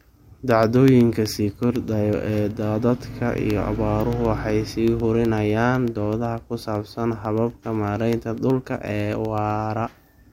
Dhacdooyinka sii kordhaya ee daadadka iyo abaaruhu waxay sii hurinayaan doodaha ku saabsan hababka maaraynta dhulka ee waara.